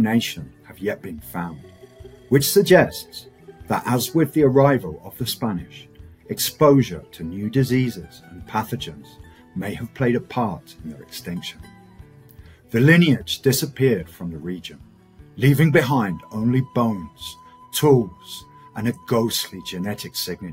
extermination have yet been found, which suggests that, as with the arrival of the Spanish, exposure to new diseases and pathogens may have played a part in their extinction. The lineage disappeared from the region, leaving behind only bones, tools, and a ghostly genetic signature